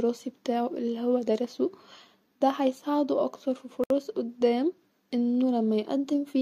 الدراسي بتاعو الي هو دارسو-دا هيساعدو اكتر في فرص قدام لما يقدم